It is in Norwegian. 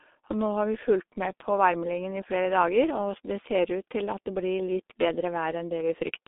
Og nå har vi fulgt med på værmeldingen i flere dager, og s det ser ut til at det blir litt bedre vær enn det vi fryktet.